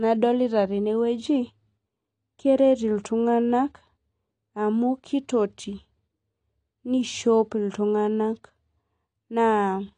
nadolita tene weuji, keret iltunganak amu kitoti, nishop iltunganak, na